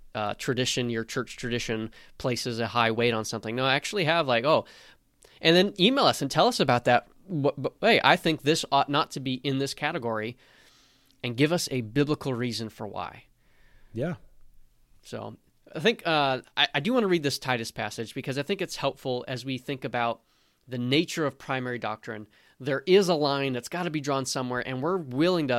uh, tradition, your church tradition, places a high weight on something. No, I actually have like oh, and then email us and tell us about that. Hey, I think this ought not to be in this category, and give us a biblical reason for why. Yeah. So I think uh, I, I do want to read this Titus passage because I think it's helpful as we think about the nature of primary doctrine. There is a line that's got to be drawn somewhere, and we're willing to